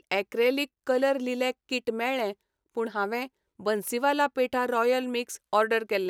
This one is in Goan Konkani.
ऍक्रेलिक कलर लिलॅक किट मेळ्ळें पूण हांवें Bansiwala petha royal mix order केल्लें.